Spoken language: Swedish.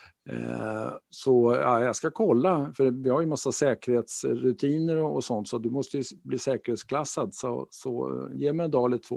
Eh, så ja, jag ska kolla, för vi har ju massa säkerhetsrutiner och sånt, så du måste ju bli säkerhetsklassad, så, så eh, ge mig en dag eller två.